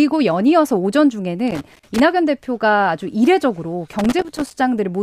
그리고 연이어서 오전 중에는 이낙연 대표가 아주 이례적으로 경제부처 수장들을 모두